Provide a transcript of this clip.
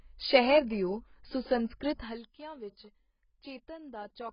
ਸ਼ਹਿਰ ਦਿਓ ਸੁੰਸਸਕ੍ਰਿਤ ਹਲਕੀਆਂ ਵਿਚ ਚੇਤਨ ਦਾ